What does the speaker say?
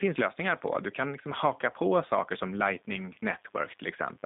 finns lösningar på. Du kan liksom haka på saker som Lightning Network till exempel.